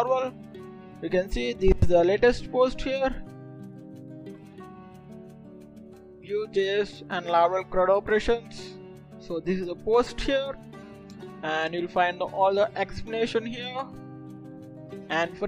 Laravel. You can see this is the latest post here. Vue.js and Laravel CRUD operations. So this is a post here and you'll find all the explanation here. And for